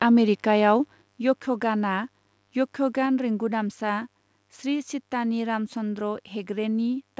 आमेरिकाआव यक्षगानआ यक्षगान रिंगुदामसा, श्री चित्तानी रामचन्द्र हेगड़ेनि